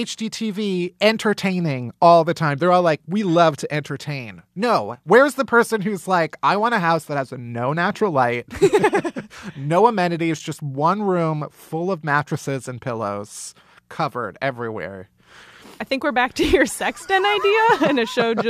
HGTV entertaining all the time? They're all like, we love to entertain. No, where's the person who's like, I want a house that has no natural light, no amenities, just one room full of mattresses and pillows covered everywhere. I think we're back to your sexton idea and a show